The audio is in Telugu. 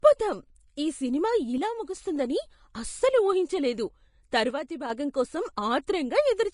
అద్భుతం! ఈ సినిమా ఇలా ముగుస్తుందని అస్సలు ఊహించలేదు. తర్వాతి భాగం కోసం ఆత్రంగా